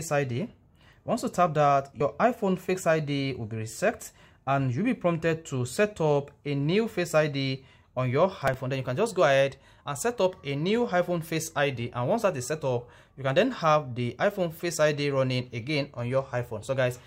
ID. Once you tap that, your iPhone Face ID will be reset and you'll be prompted to set up a new Face ID on your iPhone, then you can just go ahead and set up a new iPhone Face ID. And once that is set up, you can then have the iPhone Face ID running again on your iPhone. So guys,